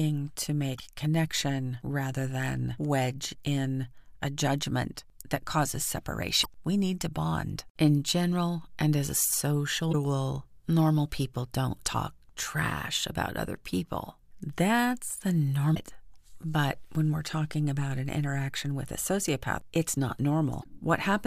to make connection rather than wedge in a judgment that causes separation. We need to bond. In general, and as a social rule, normal people don't talk trash about other people. That's the normal bit. But when we're talking about an interaction with a sociopath, it's not normal. What happens